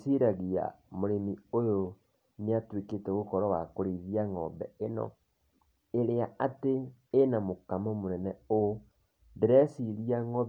Ndĩciragia mũrĩmi ũyũ nĩ atuĩkite gũkorwo wa kũrĩithia ng'ombe ĩno, ĩrĩa atĩ ĩna mũkamo mũnene ũũ, ndĩreciria ng'ombe